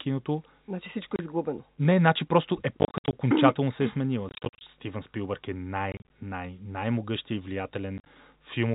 киното. Значи всичко изгубено. Не, значи просто епохата окончателно се е сменила, защото Стивен Спилбърг е най-най-най-могъщия и влиятелен филмов